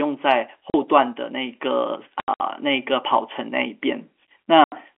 用在后段的那个啊、那个跑程那一边。那